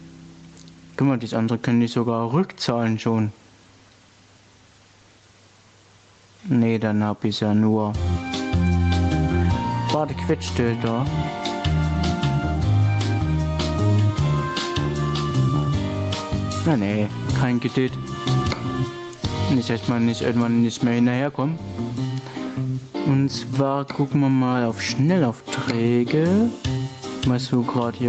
Guck mal, das andere könnte ich sogar rückzahlen schon. Nee, dann hab ich ja nur Warte, da. Na nee, kein Gedit. Nicht, dass man nicht irgendwann nicht mehr hinterherkommt. Und zwar gucken wir mal auf Schnellaufträge, was so gerade hier